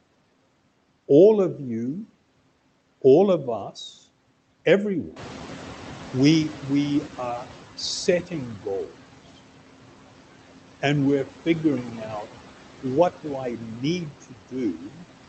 All of you, all of us, everyone. We, we are setting goals and we're figuring out what do I need to do